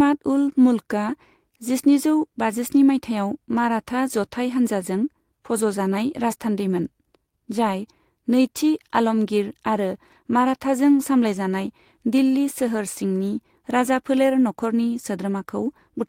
इमाद उल मुल्कआ जिस्निजौ बाजिस्नि मायथाइयाव माराथा जथाइ हानजाजों फज'जानाय राजथान्दैमोन, जाय नैथि आल'मगिर आरो माराथाजों सामलायजानाय दिल्लि सोहोर सिंनि राजाफोलेर नखरनि सोद्रोमाखौ